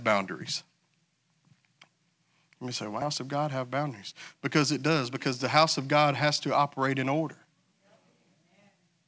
boundaries. You say, wow, house of God have boundaries? Because it does, because the house of God has to operate in order,